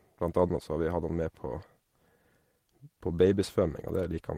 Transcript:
Blant anna så har vi hatt han med på på babysvømming, og det liker